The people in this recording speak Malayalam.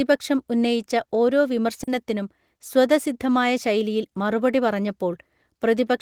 പ്രതിപക്ഷം ഉന്നയിച്ച ഓരോ വിമർശനത്തിനും സ്വതസിദ്ധമായ ശൈലിയിൽ മറുപടി പറഞ്ഞപ്പോൾ പ്രതിപക്ഷ